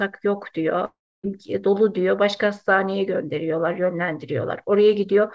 yatak yok diyor imk- dolu diyor başka hastaneye gönderiyorlar yönlendiriyorlar oraya gidiyor